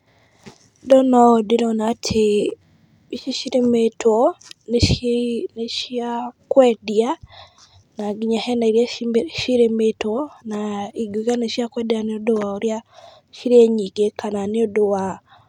Ndona ũũ ndĩrona atĩ, ici cirĩmĩtwo nĩ cia kwendia , na nginya hena iria cirĩmĩtwo, na ingiuga nĩ cia kwendio nĩ ũndũ cirĩ nyingĩ, kana nĩ ũndũ wa